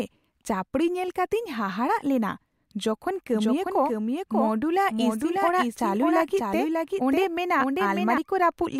ᱪᱟᱹᱯᱲᱤ ᱧᱮᱞ ᱠᱟᱛᱤᱧ ᱦᱟᱦᱟᱲᱟᱜ ᱞᱮᱱᱟ ᱡᱚᱠᱷᱚᱱ ᱠᱟᱹᱢᱤᱭᱟᱹ ᱠᱚ ᱢᱚᱰᱩᱞᱟ ᱤᱥᱤᱱ ᱚᱲᱟᱜ ᱪᱟᱹᱞᱩᱭ ᱞᱟᱹᱜᱤᱫ ᱛᱮ ᱚᱸᱰᱮ ᱢᱮᱱᱟᱜ ᱟᱞᱢᱟᱨᱤᱠᱚ ᱨᱟᱹᱯᱩᱫ